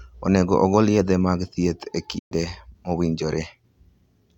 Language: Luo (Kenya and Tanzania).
Onego ogol yedhe mag thieth e kinde mowinjore.